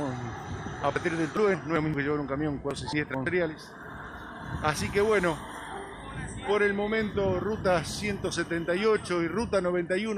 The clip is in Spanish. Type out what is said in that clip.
a partir del trueno, no es lo mismo que llevar un camión con se siniestra materiales. Así que bueno, por el momento ruta 178 y ruta 91